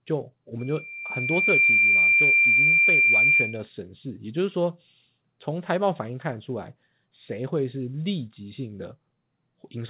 就我们就很多次提及嘛，就已经被完全的审视。也就是说，从财报反应看得出来，谁会是立即性的营